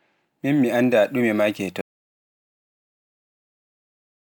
Min mi annda ɗume maa ke